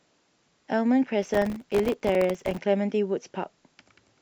Almond Crescent Elite Terrace and Clementi Woods Park